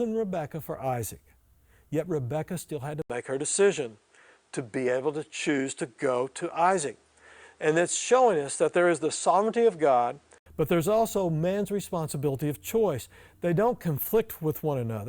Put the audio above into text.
Rebecca for Isaac, yet Rebecca still had to make her decision to be able to choose to go to Isaac. And it's showing us that there is the sovereignty of God but there's also man's responsibility of choice. They don't conflict with one another.